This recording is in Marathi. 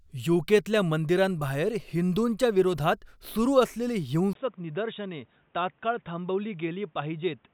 यू.के.तल्या मंदिरांबाहेर हिंदूंच्या विरोधात सुरू असलेली हिंसक निदर्शने तात्काळ थांबवली गेली पाहिजेत.